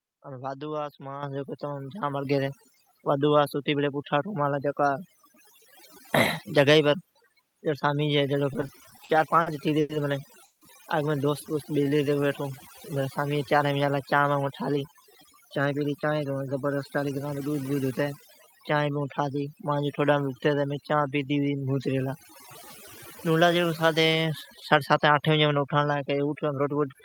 اڑگی ھتی اٹھو سون آلا جگائی بر۔ چار پانچ ھتی گلی، آلا اگمین دوست بیلی ھتی اوین اوین چانھ سٹھی ٹھالی کا تو ڈودھ ھتی۔ مین چانھ پیتی نوتی ریلا۔ منین ساتیں بجی اوٹھانڑلا، منین کیلی سامین جی روٹی اٹھی